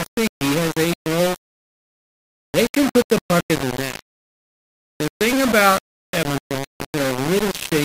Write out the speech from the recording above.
He has eight goals. They can put the puck in the net. The thing about Edmonton is they're a little